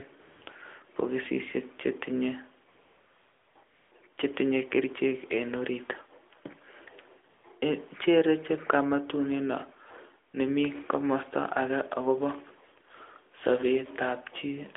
bokosisyek chetinye kerichek eng orit, chere chepkamatut nino nemi komasta ake akobo sabetab chi